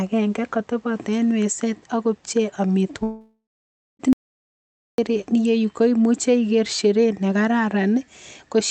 agenge kotobot en meset akopchee amitwogik iker en yeu koimuche ikere sherehe nekararan ih ko